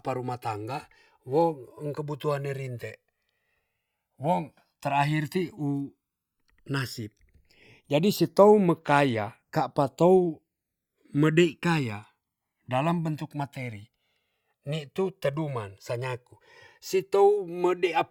rumah tangga wo ung kebutuhan nerinte wong terahir ti u nasib jadi sitou mekaya kapa tou medei kaya dalam bentuk materi nitu teduman sa nyaku sitou mede apa